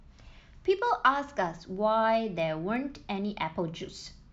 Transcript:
people asked us why there weren't any apple juice